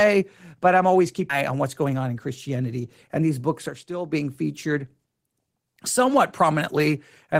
say. But I'm always keeping eye on what's going on in Christianity. And these books are still being featured somewhat prominently and